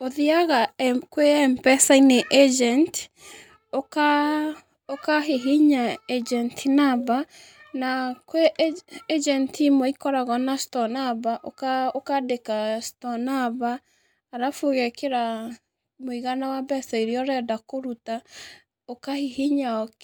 Ũthiaga kwĩ Mpesa-inĩ agent, ũkahihinya agent number, na kwĩ agent imwe ikoragwo na store number, ũkandĩka store number, arabu ũgekĩra mũigana wa mbeca iria ũrenda kũruta, ũkahihinya OK,